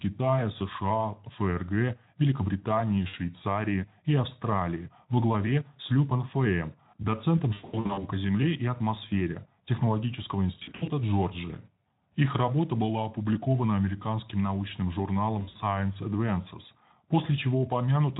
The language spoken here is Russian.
Китая, США, ФРГ, Великобритании, Швейцарии и Австралии во главе с Люпен Фэем, доцентом Школы наук о Земле и атмосфере Технологического института Джорджии. Их работа была опубликована американским научным журналом Science Advances, после чего упомянута